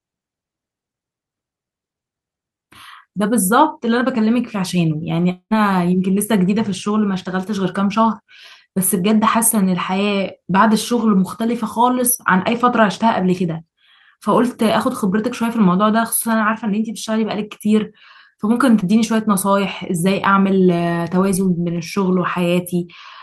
ده بالظبط اللي انا بكلمك فيه عشانه يعني انا يمكن لسه جديدة في الشغل ما اشتغلتش غير كام شهر بس بجد حاسة ان الحياة بعد الشغل مختلفة خالص عن اي فترة عشتها قبل كده فقلت اخد خبرتك شويه في الموضوع ده خصوصا انا عارفه ان انتي بتشتغلي بقالك كتير فممكن تديني شويه نصايح ازاي اعمل آه، توازن بين الشغل وحياتي